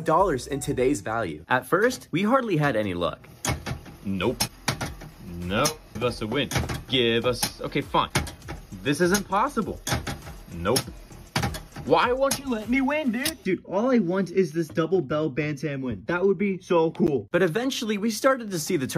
$5 in today's value. At first, we hardly had any luck. Nope. Nope. Give us a win. Give us... Okay, fine. This is not possible. Nope. Why won't you let me win, dude? Dude, all I want is this double bell Bantam win. That would be so cool. But eventually, we started to see the